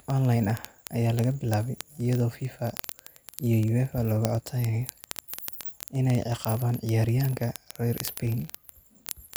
online ah ayaa laga bilaabay iyadoo Fifa iyo Uefa looga codsanayo inay ciqaabaan ciyaaryahanka reer Spain.